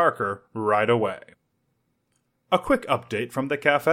Parker right away. A quick update from the cafe.